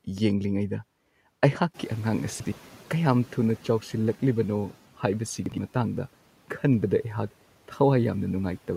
ꯌꯦꯡꯂꯤꯉꯩꯗ ꯑꯩꯍꯥꯛꯀꯤ ꯑꯉꯥꯡ ꯑꯁꯤ ꯀꯌꯥꯝ ꯊꯨꯅ ꯆꯥꯎꯁꯤꯜꯂꯛꯂꯤꯕꯅꯣ ꯍꯥꯏꯕꯁꯤꯒꯤ ꯃꯇꯥꯡꯗ ꯈꯟꯕꯗ ꯑꯩꯍꯥꯛ ꯊꯋꯥꯏ ꯌꯥꯝꯅ ꯅꯨꯡꯉꯥꯏꯇꯕ